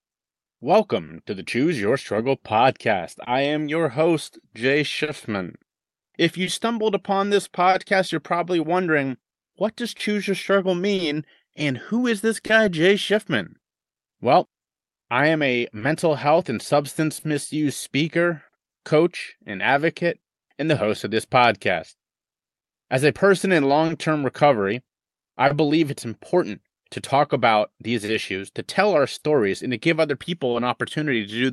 Welcome to the Choose Your Struggle podcast. I am your host, Jay Schiffman. If you stumbled upon this podcast, you're probably wondering what does Choose Your Struggle mean and who is this guy, Jay Schiffman? Well, I am a mental health and substance misuse speaker, coach, and advocate, and the host of this podcast. As a person in long term recovery, I believe it's important to talk about these issues, to tell our stories, and to give other people an opportunity to do